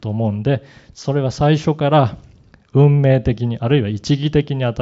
と思うんでそれは最初から運命的にあるいは一義的に与